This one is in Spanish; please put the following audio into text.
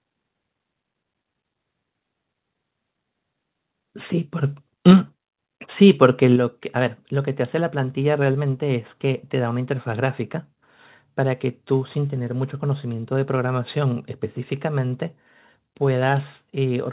sí, por- Mm, sí, porque lo que, a ver, lo que te hace la plantilla realmente es que te da una interfaz gráfica para que tú, sin tener mucho conocimiento de programación específicamente, puedas eh,